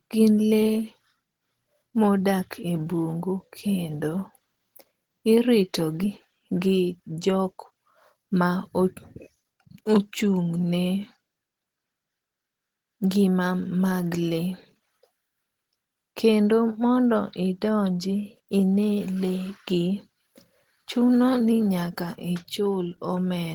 Gin le modak e bungu kendo irito gi jik mochung' ne ngima mag le. Kendo mondo idonji ine le gi, chuno ni nyaka ichul omenda